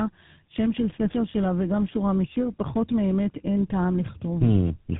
שם של ספר שלה וגם שורה משיר, פחות מאמת אין טעם לכתוב. Mm,